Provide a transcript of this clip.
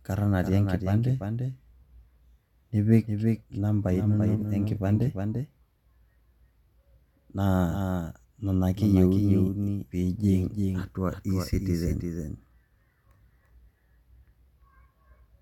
enkarna natii enkipande, nipik inambai inonok enkipande naa inana ake eyeuni pii ijing' atua eCitizen.